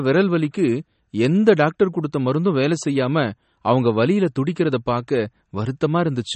விரல் வலிக்கு எந்த டாக்டர் குடுத்த மருந்தும் வேல செய்யாம அவங்க வலியில துடிக்கரத பாக்க வருத்தமா இருந்துச்சு.